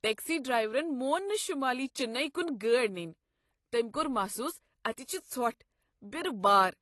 Taxi ڈرایورن مون نہٕ شمٲلی چننے کن گٲڑۍ ننۍ۔ تٔمۍ کوٚر محسوس اتہ چھ ژھۄٹھ، برٕ بار،